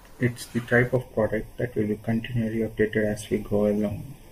It's the type of product that will be continually updated as we go along.